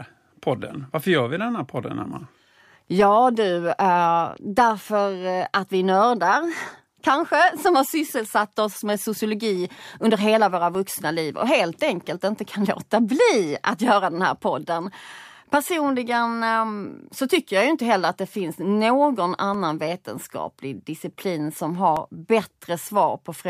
podden. Varför gör vi den här podden, Emma? Ja du, eh, därför att vi nördar kanske, som har sysselsatt oss med sociologi under hela våra vuxna liv och helt enkelt inte kan låta bli att göra den här podden. Personligen ehm, så tycker jag inte heller att det finns någon annan vetenskaplig disciplin som har bättre svar på